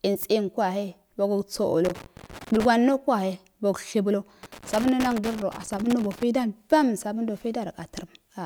entse anko yahe bogo so olo guldunonko yahe bogo shubulo sanbuno ndərdo sabuno bojeidalmban sabundo jaidarokka tərəma